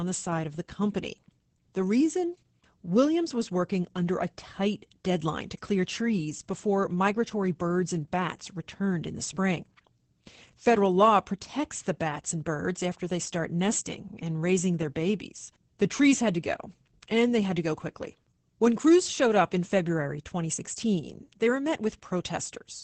on the side of the company. The reason? Williams was working under a tight deadline to clear trees before migratory birds and bats returned in the spring. Federal law protects the bats and birds after they start nesting and raising their babies. The trees had to go, and they had to go quickly. When crews showed up in February 2016, they were met with protesters,